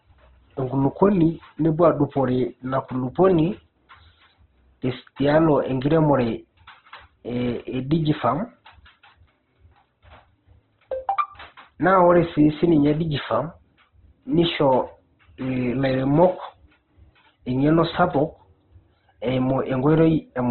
enkulukuoni nepuo aadupore ina kulukwoni tialo enkiremore e DigiFarm, naa kore sii sininye DigiFarm, nisho ilairemok engeno sapuk eimu enkoitoi e